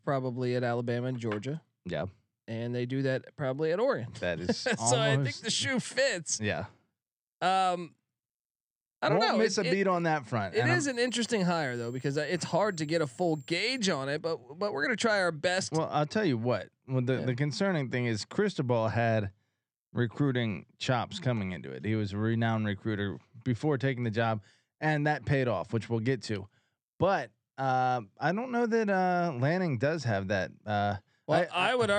probably at Alabama and Georgia. Yeah and they do that probably at Oregon. That is so. Almost, I think the shoe fits. Yeah. Um, I don't Won't know. Miss it, a beat it, on that front. It is I'm, an interesting hire though because uh, it's hard to get a full gauge on it, but but we're gonna try our best. Well, I'll tell you what. Well, the, yeah. the concerning thing is Cristobal had recruiting chops coming into it. He was a renowned recruiter before taking the job, and that paid off, which we'll get to. But uh, I don't know that uh, Lanning does have that. Uh, well, I, I, would